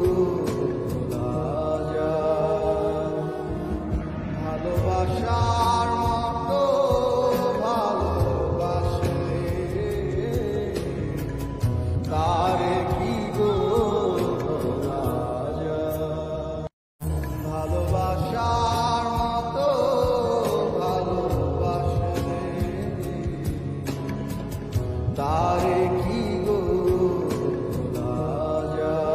ভালোবাসার মতো ভালোবাসে তারে কি গো ভালোবাসা তারে কি গো